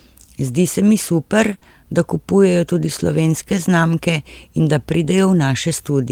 Zdi se mi super, da kupujejo tudi slovenske znamke in da pridejo v naše studie.